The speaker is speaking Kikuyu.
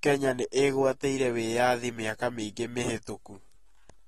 Kenya nĩ ĩgwatĩire wĩyathi mĩaka mĩingĩ mĩhĩtũku